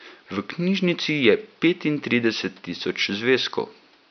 V knjižnici je petintrideset tisoč zvezkov.